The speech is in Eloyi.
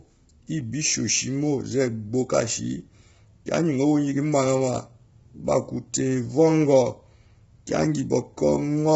iye bakur ishoshimo wogi boukuu